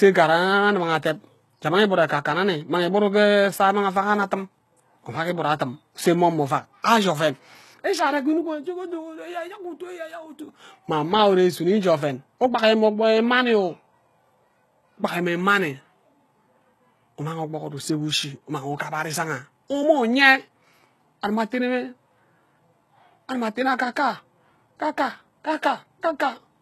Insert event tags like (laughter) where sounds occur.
ngarri wo annuk amang adeb ja mang igburo eke kan ani mang ighuru ke a (hesitation) esa annuk anmang adeb an amang igburu adim ase ovak ashi oven ishi are ke inuki (hesitation) eyeyak utu eyeyak utu mma ama ayo ure isu nno uje oven akpaki (hesitation) emani umang ogoro use ke ushi uman uja gha wo mme unye adima atene mme anima tene akaka anyo kaka kaka kaka